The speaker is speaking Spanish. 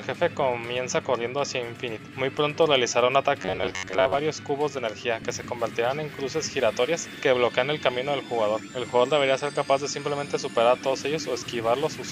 jefe comienza corriendo hacia Infinite. Muy pronto realizará un ataque en el que crea varios cubos de energía que se convertirán en cruces giratorias que bloquean el camino del jugador. El jugador debería ser capaz de simplemente superar a todos ellos o esquivarlos